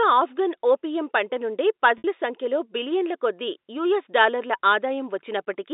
Afghan opium పంట నుండే పదుల సంఖ్యలో బిలియన్ల కొద్దీ యూఎస్ డాల్లర్ల ఆదాయం వచ్చినప్పటికీ,